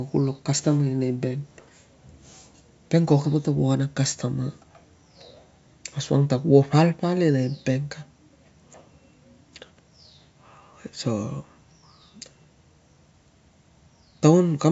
kulo cusotmer inai bank. Bank pal inai bank. Asung ta kuo pal bank. So taun kam